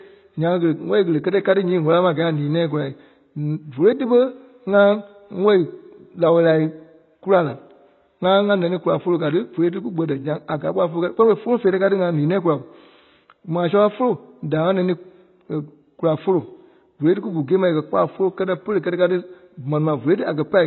nyaŋ ɣele ŋ́ɔi ɣele kɛ́tɛ ka tí nyi wɛli a ma ŋá wɛlii ŋa lii-nɛ̃ɛ kula. Vólo tí ɓe ŋà ŋ́ɔi nao-laa kula la. ŋá ŋa neni kula fòlo ka tí vòlo tí kùkpɛtɛ nyaŋ a kɛ̀ kpa fòlo kpɛ́ni fêi fólo feerɛ ka tí ŋa lii-nɛ̃ɛ kula. Maa sɔlɔ fòlo da ŋa neni a kula fòlo. Vòlo tí ku bù gîe ma a kɛ̀ kpɔ́ a fólo pɛ́lɛ kɛ́tɛ ka tí. Mɛni ma vòlo tí a kɛ̀ pai